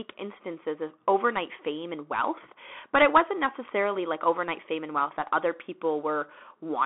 instances of overnight fame and wealth. But it wasn't necessarily like overnight fame and wealth that other people were